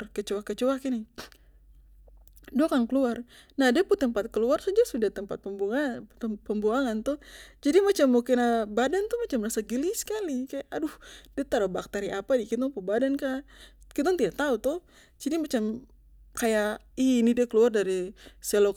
kecoak kecoak ini dong akan kluar nah de pu tempat keluar saja sudah tempat pembuangan tempat pembuangan toh jadi macam mo kena badan tuh macam rasa geli skali kaya aduh de taro bakteri apa di kitong badan kah kitong tidak tau toh jadi macam kaya ih ini de keluar dari selokan